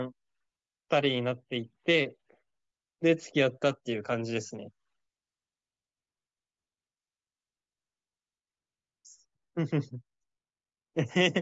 ん2人になっていって、で、付き合ったっていう感じですね。